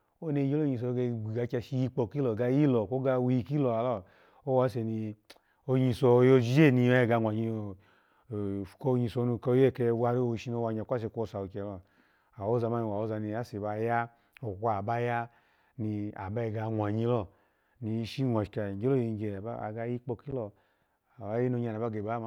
woni gyolo yiso ga ga yikpokilo kwe yilo lalo kyash ga yilo lalo kwe ga wikilo ni lalo, owase ni nyiso oyojije ni oya gege ya mwa nyi ooh ipu koyi sani ishi koyi luke ku hi kwe anya kwasa kwe osa wokye ni lalo, owoza mani woza ni ose baya ogwa abaya ni aba gege ya mwanyilo nishi mwashi ka igyolo yigye aba ga yikpokilo awayi nonya naba geba ha ma